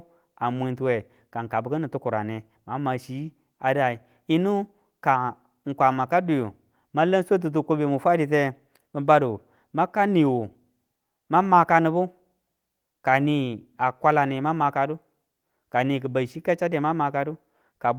amwintuwe kang kabi kini tukukurane mwan ma chi a dai, yinu ka kwama ka duyi malang swatu kubi mun fwadite mi badu ma kau niwu ma makanibu, kani a kwalanne, mang makadu, kani ki bau chika chade mang makadu, ka